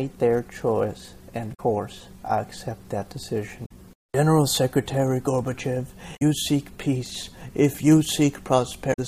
their choice and course, I accept that decision. General Secretary Gorbachev, you seek peace, if you seek prosperity the